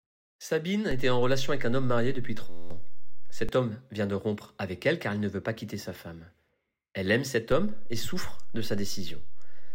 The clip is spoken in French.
Sabine était en relation avec un homme marié depuis trois ans. Cet homme vient de rompre avec elle car elle ne veut pas quitter sa femme. Elle aime cet homme et souffre de sa décision.